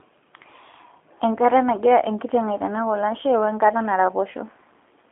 Enkata nagira enkiteng' aitanak olashe wenkata naraposho.